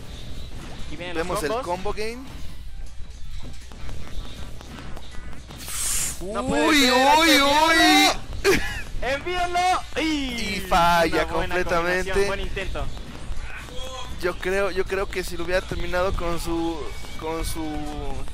Vemos el combo game. uy, uy, uy. Envíenlo. Y, falla completamente. Buen Yo creo, yo creo que si lo hubiera terminado con su con su